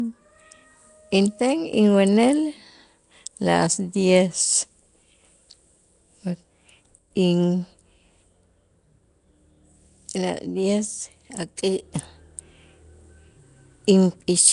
Inten inwenel las diez in las diez ak'ä' inp'i'xil